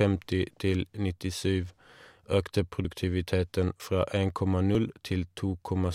1950-97 økte produktiviteten fra 1,0 til 2,70